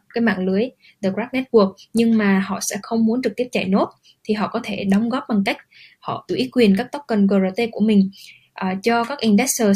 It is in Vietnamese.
cái mạng lưới The Graph Network nhưng mà họ sẽ không muốn trực tiếp chạy nốt thì họ có thể đóng góp bằng cách họ ủy quyền các token GRT của mình uh, cho các indexers